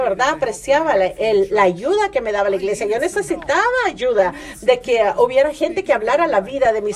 verdad apreciaba la, ayuda que me daba la iglesia. Yo necesitaba ayuda de que hubiera gente que hablara la vida de mis